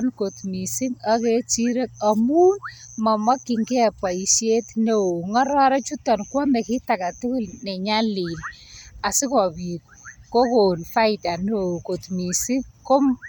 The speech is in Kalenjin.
kot missing ak kechirek amuu mamachin kee paishet neoo ngororek chutok kwamee kit aketugul nee nyalil asikopit kokon faida neoo kot missing